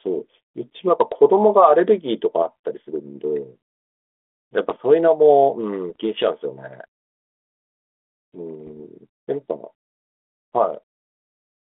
そう。うちもやっぱ子供がアレルギーとかあったりするんで、やっぱそういうのも、うん、気にしちゃうんですよね。うん。やっぱ、はい。